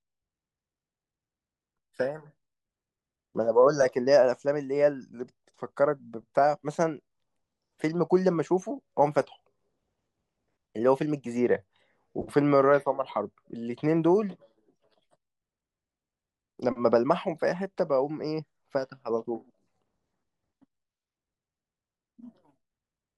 فاهم ما انا بقول لك اللي هي الافلام اللي هي اللي بتفكرك ببتاع مثلا فيلم كل ما اشوفه اقوم فاتحه اللي هو فيلم الجزيرة وفيلم الريس عمر حرب الاتنين دول لما بلمحهم في اي حتة بقوم ايه فاتح على طول